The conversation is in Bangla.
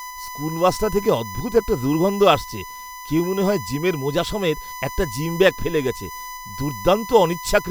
স্কুল বাসটা থেকে অদ্ভুত একটা দুর্গন্ধ আসছে। কেউ মনে হয় জিমের মোজা সমেত একটা জিম ব্যাগ ফেলে গেছে। দুর্দান্ত অনিচ্ছাকৃত